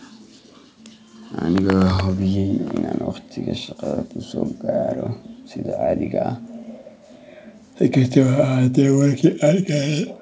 anigoo hubiyay in aan wakhtiga shaqada kusoo gaaro sida caadiga ah. Si kastaba ha ahaatee, markii aan gaaray